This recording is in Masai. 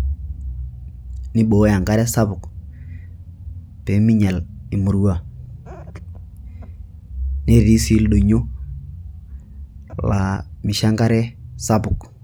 neibooyo enkare sapuk peemeinyial emurua netii sii ildonyio laa misho enkare sapuk